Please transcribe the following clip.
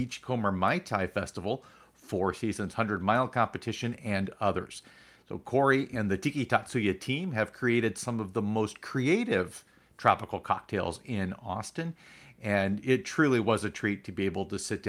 Beachcomber Mai Tai Festival, Four Seasons 100 Mile Competition, and others. So, Cory and the Tiki Tatsu-Ya team have created some of the most creative tropical cocktails in Austin, and it truly was a treat to be able to sit